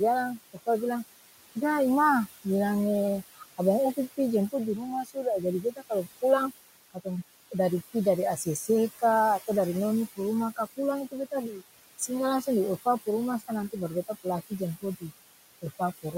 bajalang ulfa bilang suda ima bilang abang upi pi jemput di ruma suda! Jadi beta kalo pulang katong dari pi dari acc ka ato dari noni pung ruma ka pulang itu beta di singga langsung di ulfa pung ruma sa nanti baru beta pung laki jemput di ulfa pung